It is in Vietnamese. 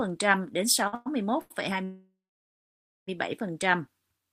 đến 61,27%.